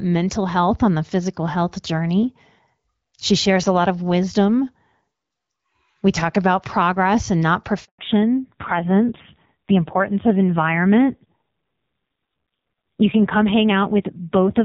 mental health on the physical health journey. She shares a lot of wisdom. We talk about progress and not perfection, presence, the importance of environment. You can come hang out with both of